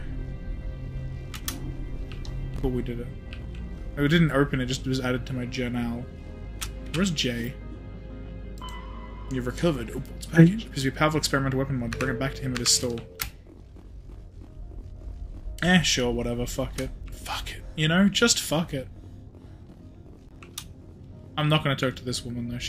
But we did it. Oh, it didn't open, it just was added to my journal. Where's Jay? You've recovered oh, it's package. Because a powerful experimental weapon mod, bring it back to him at his store. Eh, sure, whatever, fuck it. Fuck it. You know, just fuck it. I'm not gonna talk to this woman though,